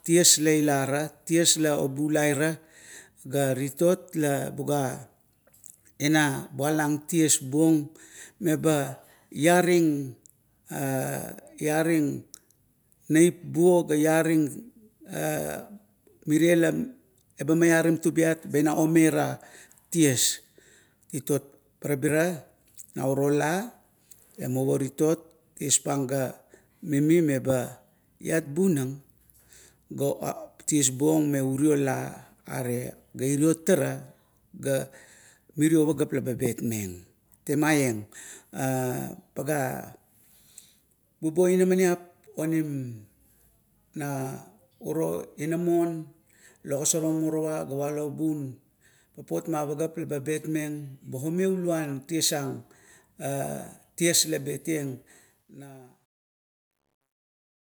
ties la ilara, ties la obulaira ga titot la buga ina bualang ties buong eba iaring a mirie la ba ina miaring tubat omaira ties. Titot parabira nauro la lamuvo titot ties pang ga mimi meba iat bunang ga ties buong me urio la, ara ga iro tara ga mirio pageap laba betmeng. Temaieng a pagara, bubuo inaman nauro la ogosorong morowa ga walo bun. Papot ma pageap laba betmeng gaba omeuluan ties ang a ties la betieng na, na.